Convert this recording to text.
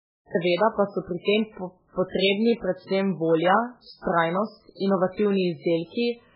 Seveda pa so pri tem potrebni predvsem volja, vztrajnost, inovativni izdelki,